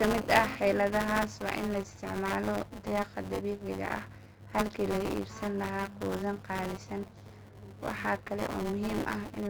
ka mid ah xeeladahaas waa in la isticmaalo daaqa dabiiciga ah halkii laga iibsan lahaa quudin qaalisan. Waxa kale oo muhiim ah in